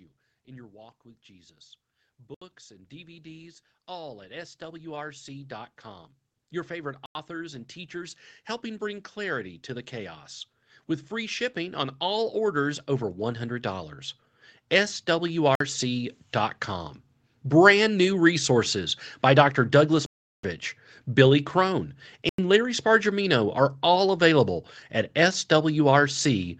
you in your walk with Jesus. Books and DVDs, all at swrc.com. Your favorite authors and teachers helping bring clarity to the chaos, with free shipping on all orders over $100. swrc.com brand new resources by Dr. Douglas Petrovich, Billy Crone, and Larry Spargimino are all available at swrc.com.